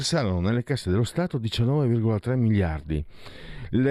versarono nelle casse dello Stato 19,3 miliardi. Le,